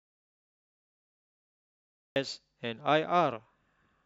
S and I R